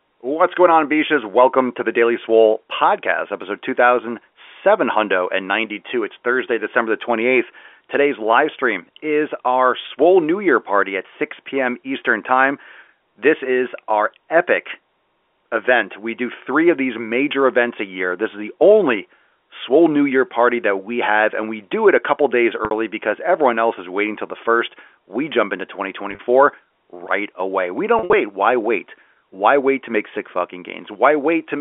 What's going on, Bishas? Welcome to the Daily Swole podcast, episode 2792. It's Thursday, December the 28th. Today's live stream is our Swole New Year party at 6 p.m. Eastern Time. This is our epic event. We do three of these major events a year. This is the only Swole New Year party that we have, and we do it a couple days early because everyone else is waiting till the first. We jump into 2024 right away. We don't wait. Why wait? Why wait to make sick fucking gains? Why wait to